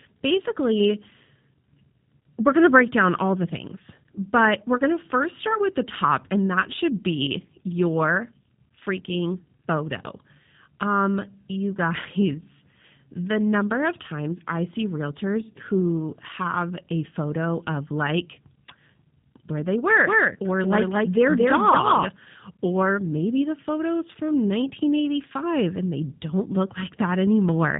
basically we're going to break down all the things but we're going to first start with the top and that should be your freaking photo um, you guys, the number of times I see realtors who have a photo of like where they work or like their dog or maybe the photos from 1985 and they don't look like that anymore.